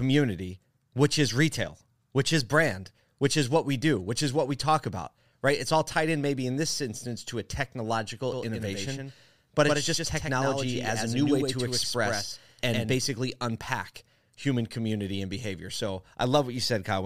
community, which is retail, which is brand, which is what we do, which is what we talk about, right? It's all tied in maybe in this instance to a technological innovation, but it's just technology as a new way to express and basically unpack human community and behavior. So, I love what you said, Kyle.